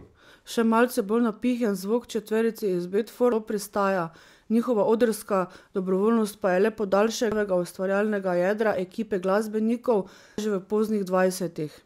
Še malce bolj napihnjen zvok četverici iz Bedforda pristaja, njihova odrska dobrovoljnost pa je le podaljšek zdravega ustvarjalnega jedra ekipe glasbenikov že v poznih dvajsetih.